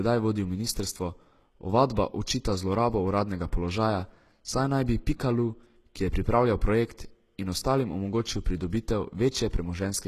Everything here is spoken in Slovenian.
tedaj vodil ministrstvo, ovadba očita zlorabo uradnega položaja, saj naj bi Pikalu, ki je pripravljal projekt, in ostalim omogočil pridobitev večje premoženjske